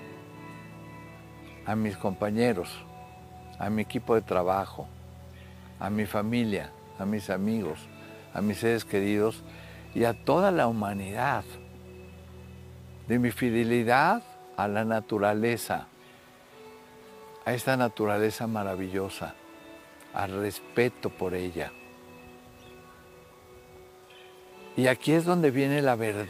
a mis compañeros, a mi equipo de trabajo, a mi familia, a mis amigos, a mis seres queridos y a toda la humanidad, de mi fidelidad a la naturaleza, a esta naturaleza maravillosa, al respeto por ella. Y aquí es donde viene la verdad